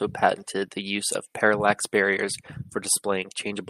patented the use of parallax barriers for displaying changeable